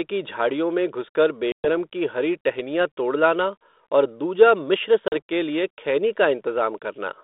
की झाड़ियो में घुसकर बेशरम की हरी टहनियां तोड़ लाना, और दूजा मिश्र सर के लिए खैनी का इंतज़ाम करना